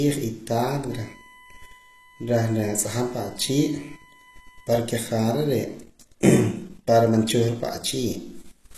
y tarde reh natz'ajam pan achii' para que ja' re' man chuhra pan achii'